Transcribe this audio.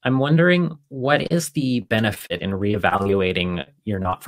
i'm wondering what is the benefit in reevaluating your